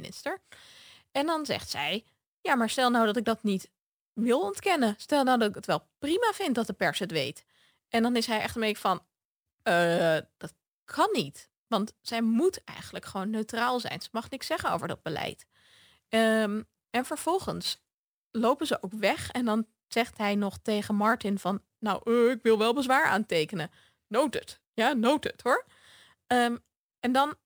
minister. En dan zegt zij, ja, maar stel nou dat ik dat niet wil ontkennen. Stel nou dat ik het wel prima vind dat de pers het weet. En dan is hij echt een beetje van, eh, dat kan niet. Want zij moet eigenlijk gewoon neutraal zijn. Ze mag niks zeggen over dat beleid. Ehm, en vervolgens lopen ze ook weg. En dan zegt hij nog tegen Martin van... Nou, eh, ik wil wel bezwaar aantekenen. Noted. Ja, noted hoor. Ehm, en dan